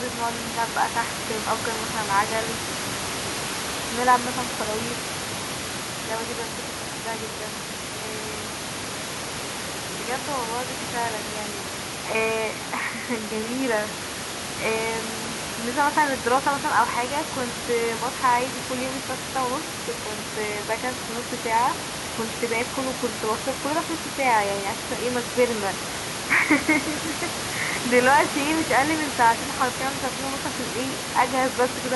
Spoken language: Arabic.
بنقعد نلعب بقى تحت نأجر مثلا عجل نلعب مثلا خلاويص اللعبة دي بجد كنت بحبها جدا إيه بجد والله العظيم فعلا يعني إيه جميلة إيه بالنسبة مثلا للدراسة مثلا أو حاجة كنت بصحى عادي كل يوم الساعة ستة ونص كنت بجهز في نص ساعة كنت باكل وكنت بشرب كل ده في نص ساعة يعني عكس ايه ما كبرنا دلوقتي ايه مش أقل من ساعتين حرفيا لساعتين ونص عشان ايه أجهز بس كده